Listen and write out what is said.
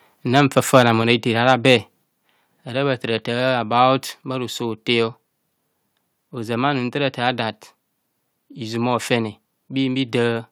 na fa- fa ramon aithere ara bee, ara bha tạrạtạ about bharoso ota ọ. Ozama anun ntarata that, izuma hofene bhimida,